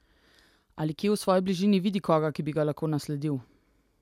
Ali kje v svoji bližini vidi koga, ki bi ga lahko nasledil?